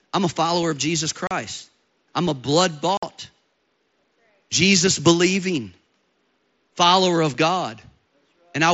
I'm a follower of Jesus Christ. I'm a blood bought, Jesus believing follower of God. And I